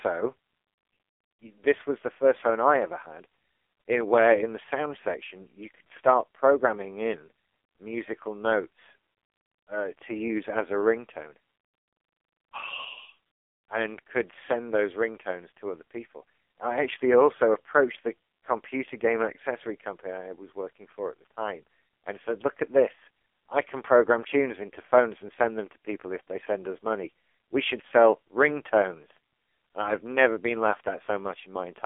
also, this was the first phone I ever had in where in the sound section you could start programming in musical notes uh, to use as a ringtone and could send those ringtones to other people. I actually also approached the computer game accessory company I was working for at the time and said, Look at this. I can program tunes into phones and send them to people if they send us money. We should sell ringtones. And I've never been laughed at so much in my entire